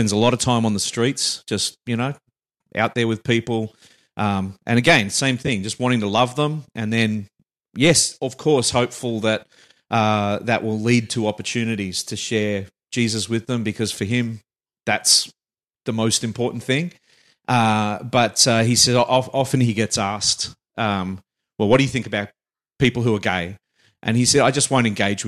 a lot of time on the streets, just you know, out there with people um, and again, same thing, just wanting to love them, and then yes, of course, hopeful that uh, that will lead to opportunities to share Jesus with them because for him, that's the most important thing. Uh, but uh, he says often he gets asked, um, "Well, what do you think about people who are gay?" And he said, "I just won't engage